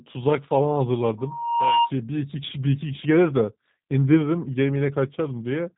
tuzak falan hazırlardım. Belki bir iki kişi bir iki kişi gelir de indiririm gemiyle kaçarım diye.